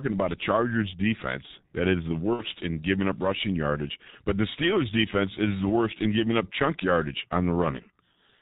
about a Chargers defense that is the worst in giving up rushing yardage, but the Steelers defense is the worst in giving up chunk yardage on the running.